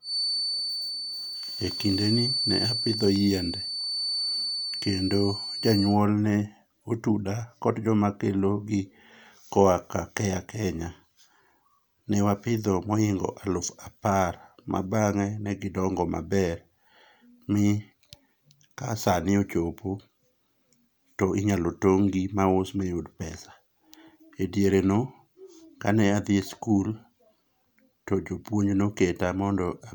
Ekinde ni ne apidho yiende, kendo janyuol ne otuda kod joma kelo gi koa ka care kenya. Ne wapidho moingo alufu apar, mabang'e negidongo maber mi kasa ne ochopo to inyalo tong'gi mau mayud pesa. Ediereno kane a dhi school, jopuonj noketa mondo